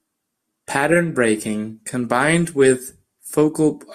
Pattern-breaking, combined with focal